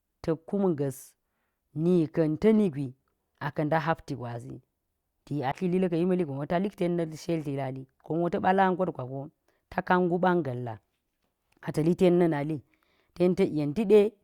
tik kum gwisi na̱ ka̱n tani gwi aka da hapti gwasi ɗi atli la̱n ka̱ yi na̱ shalti lali gon wo ati tli a tla got gwas na̱ gupan ginla a ki litte na̱ na li a ka yente